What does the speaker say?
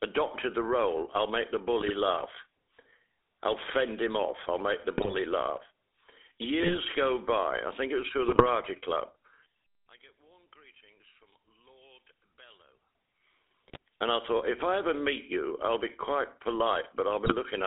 adopted the role I'll make the bully laugh. I'll fend him off. I'll make the bully laugh. Years go by. I think it was through the Variety Club. I get warm greetings from Lord Bellow. And I thought, if I ever meet you, I'll be quite polite, but I'll be looking